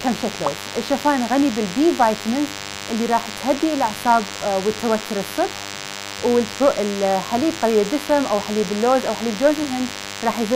آه، لوز الشوفان غني بالبي فيتامينز اللي راح تهدي الأعصاب آه، والتوتر الصبح والحليب قليل الدسم أو حليب اللوز أو حليب جوز الهند راح